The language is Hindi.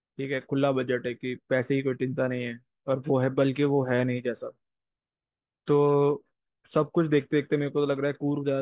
ठीक है खुला बजट है कि पैसे की कोई चिंता नहीं है और वो है बल्कि वो है नहीं जैसा तो सब कुछ देखते देखते मेरे को तो लग रहा है कूर्ग ज्यादा